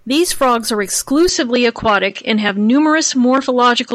These frogs are exclusively aquatic and have numerous morphological